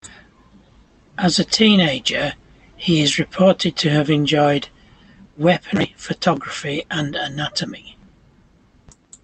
As a teenager, he is reported to have "enjoyed weaponry, photography and anatomy".